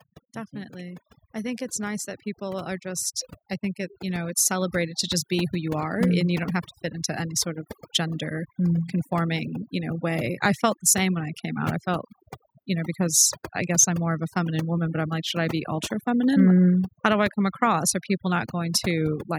Definitely. I think, I think it's nice that people are just I think it, you know, it's celebrated to just be who you are mm. and you don't have to fit into any sort of gender mm. conforming, you know, way. I felt the same when I came out. I felt, you know, because I guess I'm more of a feminine woman, but I'm like, should I be ultra feminine? Mm. Like, how do I come across? Are people not going to